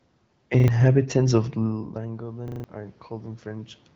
Inhabitants of Langolen are called in French